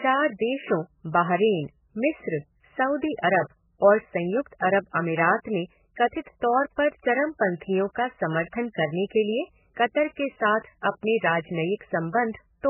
चार देशों बाहरेन, मिस्र, सऊदी अरब और संयुक्त अरब अमीरात ने कथित तौर पर 'चरमपंथियों' का समर्थन करने के लिए कतर के साथ अपने राजनयिक संबंध